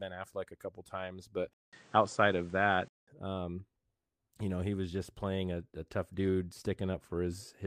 Ben Affleck a couple times, but outside of that, um, you know he was just playing a, a, tough dude sticking up for his